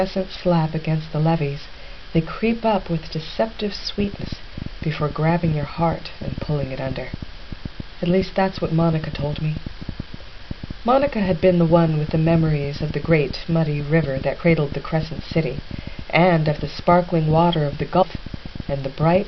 slap against the levees, they creep up with deceptive sweetness before grabbing your heart and pulling it under. At least that's what Monica told me. Monica had been the one with the memories of the great, muddy river that cradled the Crescent City and of the sparkling water of the gulf, and the bright